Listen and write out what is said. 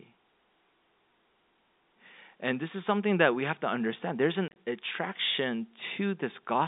And this is something that we have to understand. There's an attraction to this